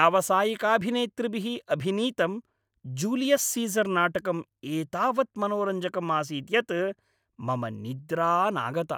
व्यावसायिकाभिनेतृभिः अभिनीतं Julius Caesar नाटकम् एतावत् मनोरञ्जकम् आसीत् यत् मम निद्रा नागता।